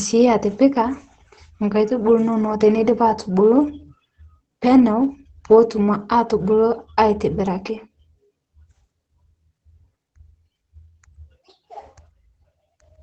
sii atipika nkaitubulu inonoo teneidip atubuluu pootum atubulu aitibiraki.